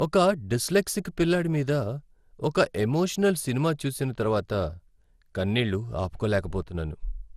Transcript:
ఒక డిస్లెక్సిక్ పిల్లాడి మీద ఒక ఎమోషనల్ సినిమా చూసిన తర్వాత కన్నీళ్లు ఆపుకోలేకపోతున్నాను.